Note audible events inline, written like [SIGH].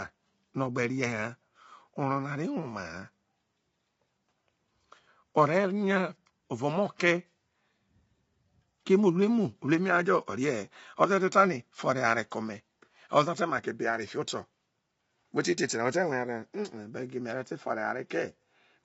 na o re wo ma ha [HESITATION] o re, nya evo omo ke [HESITATION] keme urue mu u lu eme ha jọ oriehẹ oza te ta no fọrọ eware komẹ ọza ọ tẹ make ba eware fihọtọ who te te ete na wo te wen eware na [HESITATION] abegi mẹ rẹ ta fọrọ eware ke̱